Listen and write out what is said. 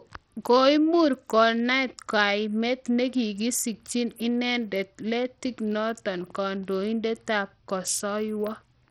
Koimur konaat koemet nekikisikchin inendet Letting notok kandoindet ap Kosoiywo.